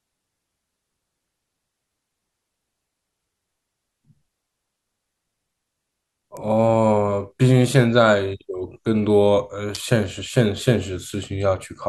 哦，毕竟现在有更多呃现实现现实事情要去考